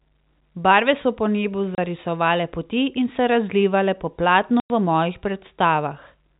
Barve so po nebu zarisovale poti in se razlivale po platnu v mojih predstavah.